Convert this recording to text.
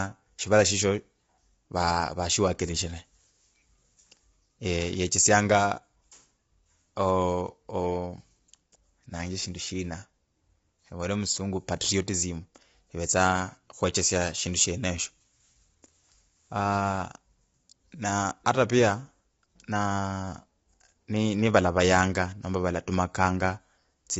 shivala shishyo va vashiwakilishire. Ye yechesyanga oo oo nanje shindu shina khuvole mulusungu patriotism. Ivetsa khuechesya shindu sheneshyo aah na ata pia na nivakavayanga nomba valatumakanga